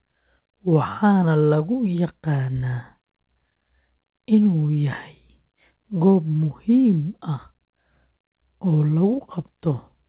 waxaana lagu yaqaanaa inuu yahay goob muhiim ah oo lagu qabto